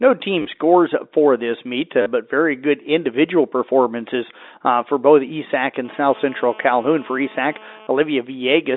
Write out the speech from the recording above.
no team scores for this meet, uh, but very good individual performances uh, for both ESAC and South Central Calhoun. For ESAC, Olivia Villegas